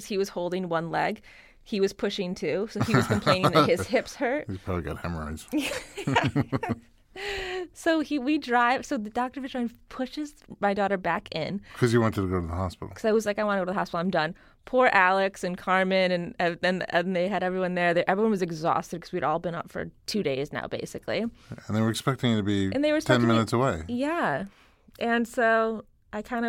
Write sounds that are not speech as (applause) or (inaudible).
he was holding one leg, he was pushing too, so he was complaining that his (laughs) hips hurt. He probably got hemorrhoids. (laughs) so he we drive. So the doctor Vishwan pushes my daughter back in because you wanted to go to the hospital. Because I was like, I want to go to the hospital. I'm done. Poor Alex and Carmen and and and they had everyone there. They, everyone was exhausted because we'd all been up for two days now, basically. And they were expecting it to be and they were ten minutes away. Yeah, and so I kind